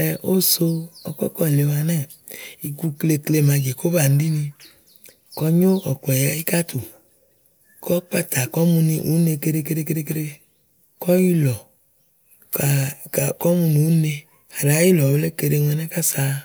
ówó so ɔkɔ̀kɔ̀ lèe wa ɛnɛ́ɛ̀ iku klekle màa jè kɔ́ banìi ɖíni kɔ nyó ɔ̀kùɛ̀yɛ íkàtù. kɔ́ kpàtà kɔ́ mu ni ùú ne keɖe keɖe keɖe keɖe, kɔ́ yilɔ̀ ka ka kɔ̀ mu ni ùú ne à nàáá yilɔ̀ wulé keɖeŋu kása